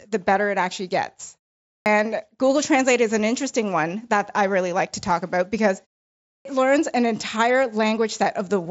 the better it actually gets. And Google Translate is an interesting one that I really like to talk about because it learns an entire language set of the